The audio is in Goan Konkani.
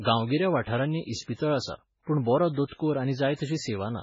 गांवगिऱ्या वाठारांनी इस्पितळ आसा, पूण बरो दोतोर आनी जाय तशी सेवा ना